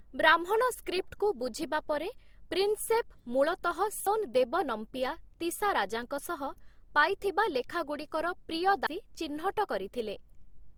ବ୍ରାହ୍ମଣ ସ୍କ୍ରିପ୍ଟକୁ ବୁଝିବା ପରେ ପ୍ରିନସେପ୍ ମୂଳତଃ ସିଲୋନ୍ ଦେବନମ୍ପିଆ ତିସାରାଜାଙ୍କ ସହ ପାଇଥିବା ଲେଖାଗୁଡ଼ିକର 'ପ୍ରିୟଦାସୀ' ଚିହ୍ନଟ କରିଥିଲେ ।